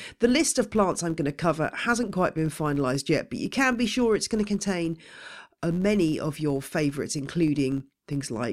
The list of plants I'm going to cover hasn't quite been finalised yet, but you can be sure it's going to contain uh, many of your favourites, including things like